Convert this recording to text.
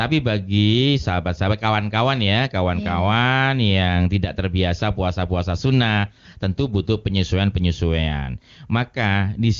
Tapi bagi sahabat-sahabat kawan-kawan ya, kawan-kawan yeah. yang tidak terbiasa puasa-puasa sunnah tentu butuh penyesuaian-penyesuaian. Maka